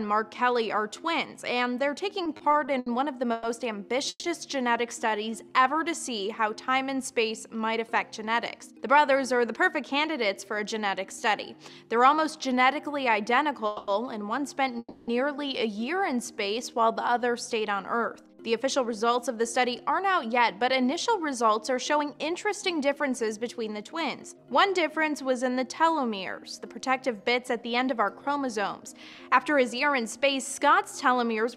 Mark Kelly are twins, and they're taking part in one of the most ambitious genetic studies ever to see how time and space might affect genetics. The brothers are the perfect candidates for a genetic study. They're almost genetically identical, and one spent nearly a year in space while the other stayed on Earth. The official results of the study aren't out yet, but initial results are showing interesting differences between the twins. One difference was in the telomeres, the protective bits at the end of our chromosomes. After his year in space, Scott's telomeres